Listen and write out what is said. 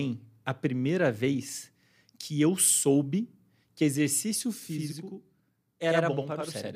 bem a primeira vez que eu soube que exercício físico era bom para o cérebro.